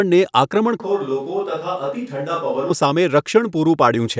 આપણને આક્રમણખોર લોકો તથા અતિઠંડા પવનો સામે રક્ષણ પૂરું પાડ્યું છે.